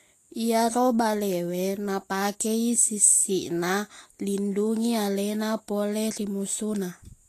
Iyaro balewe napakei sissiqna lindungi alena pole ri musuna